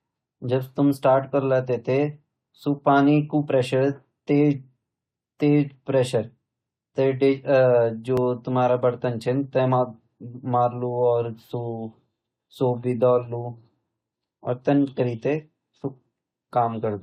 जब तुम स्र्टार्ट करला तै थैं सु पानी कु प्रेसर तेज प्रेसर जु तुम्हारा बर्तन छ तै म मारलु और सु सोप भी धरलु और तन करी तै काम करलु।